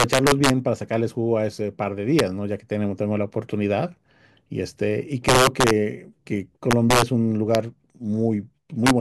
aprovecharlos bien para sacarles jugo a ese par de días, ¿no? Ya que tenemos, tenemos la oportunidad. Y este, y creo que, que Colombia es un lugar muy, muy